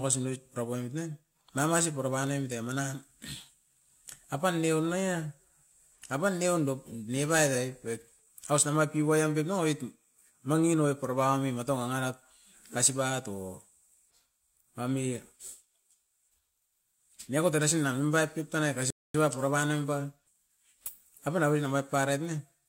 makasin oit pura poimit ne. Mamasi purapa ainemit e manan a pan neumeia, apan neon bop nibai doi voit aus na mati waiam bep noa itu. Mangin oi pura pauami matao a nadat isiparait o pami niakot eresin na nimpait pep tanai kosipat oiran nam nimpa, apan abit amait tarait ne